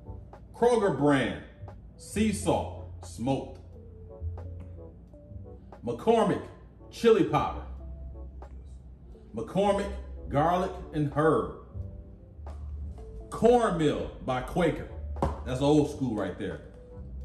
Kroger brand, sea salt, smoked. McCormick, chili powder. McCormick, garlic and herb. Cornmeal by Quaker. That's old school right there.